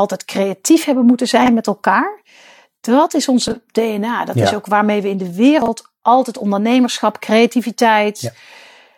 altijd creatief hebben moeten zijn met elkaar. Dat is onze DNA. Dat is ook waarmee we in de wereld altijd ondernemerschap, creativiteit